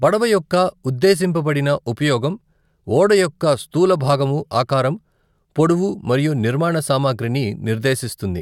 పడవ యొక్క ఉద్దేశింపబడిన ఉపయోగం ఓడయొక్క స్థూలభాగము ఆకారం, పొడవు మరియు నిర్మాణ సామగ్రిని నిర్దేశిస్తుంది.